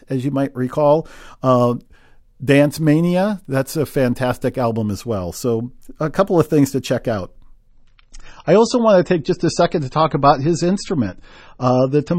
as you might recall. Uh, Dance Mania, that's a fantastic album as well. So, a couple of things to check out. I also want to take just a second to talk about his instrument, uh, the